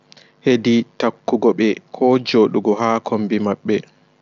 Hedi takkugo ɓe ko jodugo haa komɓi maɓɓe.